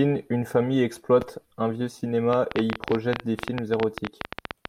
une famille exploite un vieux cinéma et y projette des films érotiques.